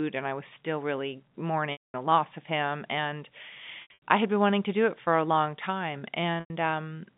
and I was still really mourning the loss of him. And, I had been wanting to do it for a long time. And um,